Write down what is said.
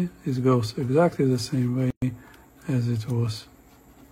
it goes exactly the same way as it was